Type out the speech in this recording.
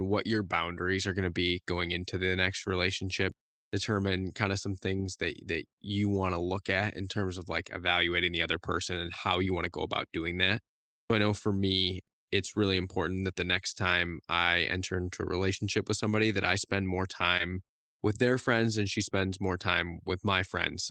what your boundaries are going to be going into the next relationship, determine kind of some things that that you want to look at in terms of like evaluating the other person and how you want to go about doing that. But I know for me, it's really important that the next time I enter into a relationship with somebody that I spend more time with their friends and she spends more time with my friends